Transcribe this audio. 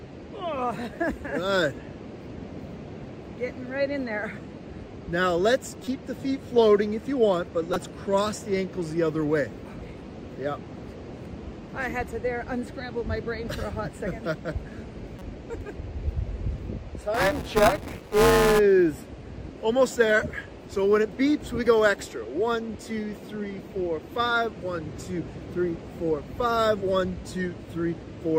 Oh. Good. Getting right in there. Now let's keep the feet floating if you want, but let's cross the ankles the other way. Okay. Yep. I had to there unscramble my brain for a hot second. Time check is almost there. So when it beeps, we go extra. One, two, three, four, five. One, two, three, four, five. One, two, three, four,